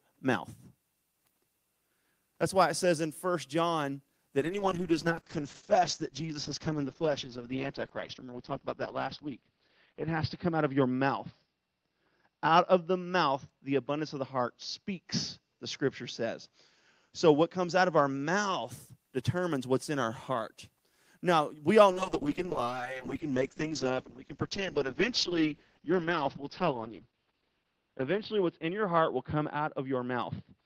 mouth. That's why it says in First John that anyone who does not confess that Jesus has come in the flesh is of the Antichrist. Remember, we talked about that last week. It has to come out of your mouth. Out of the mouth, the abundance of the heart speaks, the scripture says. So, what comes out of our mouth determines what's in our heart. Now, we all know that we can lie and we can make things up and we can pretend, but eventually your mouth will tell on you. Eventually, what's in your heart will come out of your mouth.